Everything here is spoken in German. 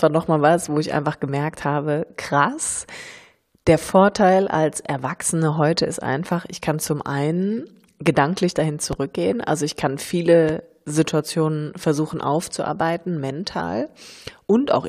war nochmal was, wo ich einfach gemerkt habe, krass. Der Vorteil als Erwachsene heute ist einfach, ich kann zum einen gedanklich dahin zurückgehen, also ich kann viele Situationen versuchen aufzuarbeiten, mental und auch